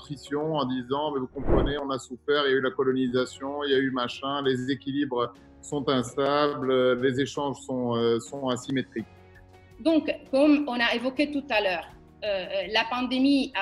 contrition en disant, mais vous comprenez, on a souffert, il y a eu la colonisation, il y a eu machin, les équilibres sont instables, euh, les échanges sont, sont asymétriques. Donc, comme on a évoqué tout à l'heure, la pandémie a